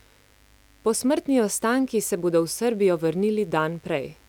Posmrtni ostanki se bodo v Srbijo vrnili dan prej.